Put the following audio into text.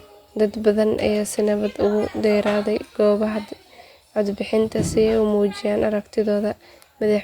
dad badan ayaa si nabad ah ugu dareeray goobaha codbixinta si ay u muujiyaan aragtidooda.